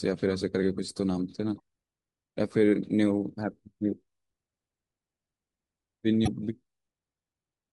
या फिर ऐसे करके कुछ तो नाम थे ना या फिर न्यू हैप्पी न्यू